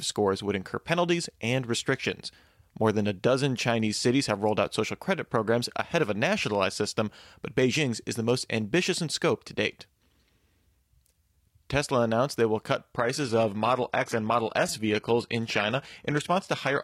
scores would incur penalties and restrictions. More than a dozen Chinese cities have rolled out social credit programs ahead of a nationalized system, but Beijing's is the most ambitious in scope to date. Tesla announced they will cut prices of Model X and Model S vehicles in China in response to higher